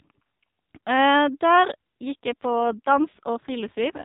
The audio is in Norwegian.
Der gikk jeg på dans og friluftsliv.